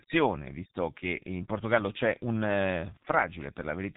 coabitazione visto che in Portogallo c'è un eh, fragile per la verità